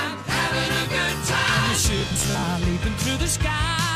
having a good time. I'm a shooting star leaping through the sky.